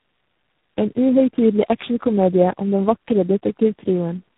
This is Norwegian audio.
En uhøytidelig actionkomedie om den vakre detektivtrioen.